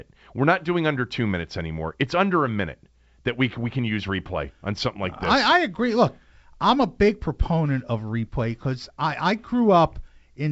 We're not doing under two minutes anymore. It's under a minute that we can, we can use replay on something like this. I, I agree. Look, I'm a big proponent of replay because I, I grew up in